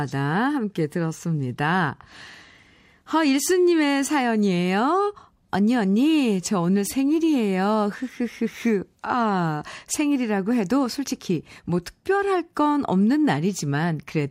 함께 들었습니다. 허일수님의 사연이에요. 언니, 언니, 저 오늘 생일이에요. 흐흐흐흐. 아, 생일이라고 해도 솔직히 뭐 특별할 건 없는 날이지만 그래도